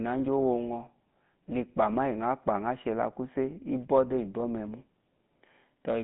íŋgyì o wo ŋɔ, ikpàmà íyì ŋǎ kpà ŋǎ she la kwúsé, í bɔ́ ɔ́lú ì bɔ́ mu ɛmwú. Tɔ̀